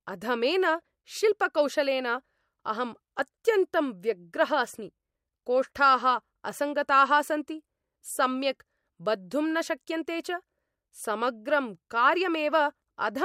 अधमेन शिल्पकौशलेन अहं अत्यन्तं व्यग्रः अस्मि, कोष्ठाः असङ्गताः सन्ति, सम्यक् बद्धुं न शक्यन्ते च, समग्रं कार्यमेव